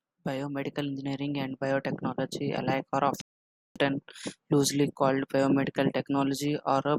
Biomedical engineering and Biotechnology alike are often loosely called "Biomedical Technology" or